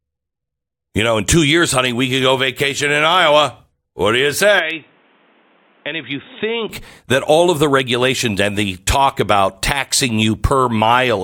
You know, in two years, honey, we could go vacation in Iowa. What do you say? And if you think that all of the regulations and the talk about taxing you per mile